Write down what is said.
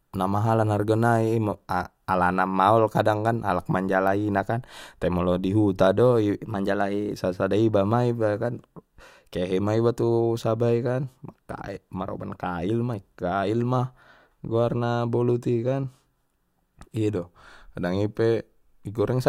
na mahalan arganai i a-alana maol kadang kan alak manjalai na kan te molo di huta do manjalahi sa sada iba mai ba ibakan kehe ma iba tu saba i kan daek maroban kail ma kail ma guarna bolut i kan ido kadang ipe i goreng